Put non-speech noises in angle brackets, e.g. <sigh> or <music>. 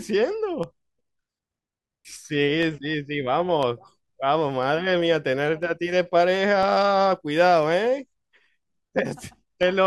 diciendo. Sí, sí, sí, vamos. Vamos, madre mía, tenerte a ti de pareja, cuidado, ¿eh? <laughs> Te, te lo